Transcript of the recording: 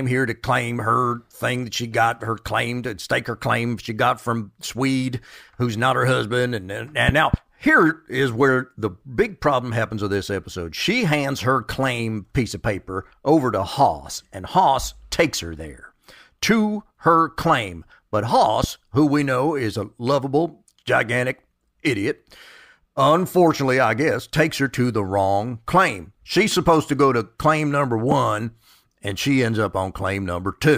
here to claim her thing that she got, her claim to stake her claim she got from Swede, who's not her husband. And, and now here is where the big problem happens with this episode. She hands her claim piece of paper over to Hoss, and Hoss takes her there to her claim. But Hoss, who we know is a lovable, gigantic idiot, unfortunately, I guess, takes her to the wrong claim. She's supposed to go to claim number one, and she ends up on claim number two.